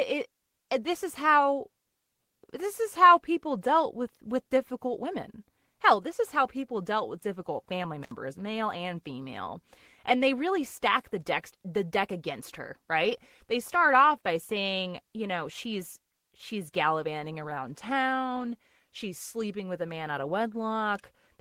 it, it, this is how this is how people dealt with with difficult women. Hell, this is how people dealt with difficult family members, male and female. And they really stack the deck the deck against her, right? They start off by saying, you know, she's she's gallivanting around town she's sleeping with a man out of wedlock.